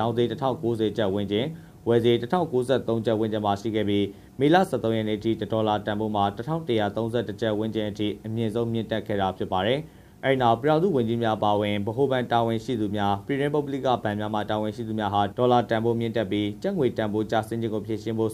ောင်းဈေး1090ကျပ်ဝန်းကျင်ဝယ်ဈေး1093ကျပ်ဝန်းကျင်မှာရှိခဲ့ပြီးမေလ13ရက်နေ့အထိဒေါ်လာတန်ဖိုးမှာ1132ကျပ်ဝန်းကျင်အထိအမြင့်ဆုံးမြင့်တက်ခဲ့တာဖြစ်ပါတယ်။အဲဒီနောက်ပြည်ထောင်စုဝန်ကြီးများပါဝင်ဗဟိုဘဏ်တာဝန်ရှိသူများပြည်တွင်းပုဂ္ဂလိကဘဏ်များမှတာဝန်ရှိသူများဟာဒေါ်လာတန်ဖိုးမြင့်တက်ပြီးကျပ်ငွေတန်ဖိုးကျဆင်းခြင်းကိုဖြည့်ရှင်းဖို့